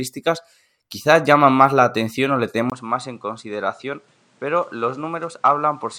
quizás llaman más la atención o le tenemos más en consideración, pero los números hablan por sí